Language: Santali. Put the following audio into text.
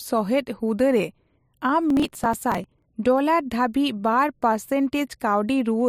ᱥᱚᱦᱮᱫ ᱦᱩᱫᱟᱹᱨᱮ ᱟᱢ ᱢᱤᱛ ᱥᱟᱥᱟᱭ ᱰᱚᱞᱟᱨ ᱫᱷᱟᱹᱵᱤᱡ ᱵᱟᱨ ᱯᱟᱨᱥᱮᱱᱴᱮᱡᱽ ᱠᱟᱣᱰᱤ ᱨᱩᱣᱟᱹᱲ